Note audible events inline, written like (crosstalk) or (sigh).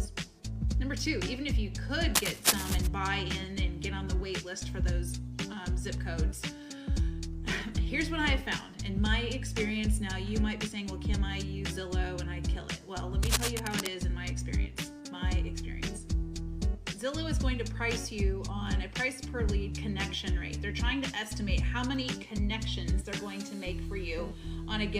Number two, even if you could get some and buy in and get on the wait list for those um, zip codes, (sighs) here's what I have found. In my experience now, you might be saying, well, Kim, I use Zillow and I kill it. Well, let me tell you how it is in my experience. My experience. Zillow is going to price you on a price per lead connection rate. They're trying to estimate how many connections they're going to make for you on a